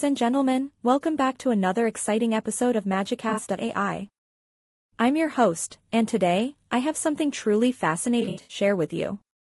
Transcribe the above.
and gentlemen, welcome back to another exciting episode of Magicast.ai. I'm your host, and today, I have something truly fascinating to share with you.